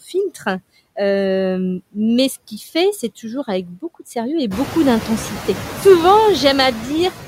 filtre, euh, mais ce qu'il fait, c'est toujours avec beaucoup de sérieux et beaucoup d'intensité. Souvent, j'aime à dire